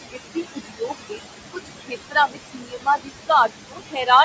ਵਿੱਤੀ ਉਦਯੋਗ ਦੇ ਕੁੱਝ ਖੇਤਰਾਂ ਵਿੱਚ ਨਿਯਮਾਂ ਦੀ ਘਾਟ ਤੋਂ ਹੈਰਾਨ